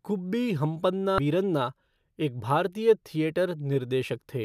गुब्बी हम्पन्ना वीरन्ना एक भारतीय थिएटर निर्देशक थे।